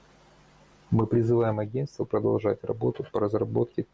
Мы призываем Агентство продолжать работу по разработке